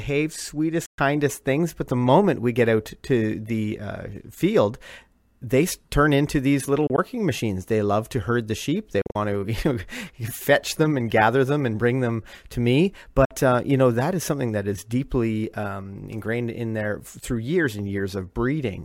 behaved, sweetest, kindest things. But the moment we get out to the uh, field, they turn into these little working machines. They love to herd the sheep. They want to you know, fetch them and gather them and bring them to me. But uh, you know that is something that is deeply um, ingrained in there through years and years of breeding,